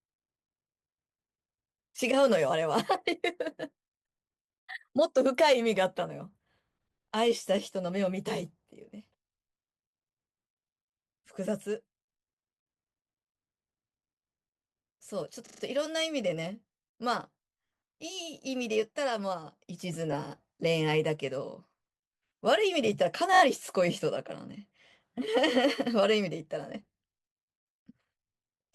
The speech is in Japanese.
違うのよ、あれは。もっと深い意味があったのよ。愛した人の目を見たいっていうね。複雑。そう、ちょっといろんな意味でね。まあ、いい意味で言ったらまあ、一途な恋愛だけど、悪い意味で言ったらかなりしつこい人だからね。悪い意味で言ったらね。